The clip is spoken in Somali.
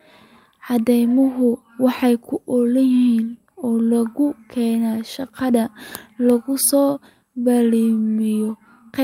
caddaymo wax ku ool ah oo laga keenay shaqada laga soo bilaabo